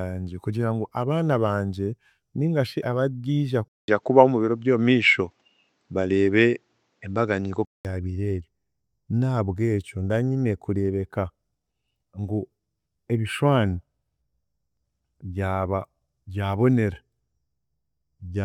yangye kugira ngu abaana bangye ningashi abaryija kwija kuhaho omubiro by’omumiisho bareebe embaga yangye nk'oku yaabiire eri, n'ahabw'ekyo nda nyine kureebeka ngu ebishwani byaba byabonera, byaba